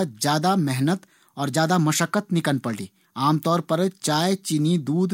ज्यादा मेहनत और मशक्कत नी करना पड़ली। आमतौर पर चायपत्ती, चीनी, दूध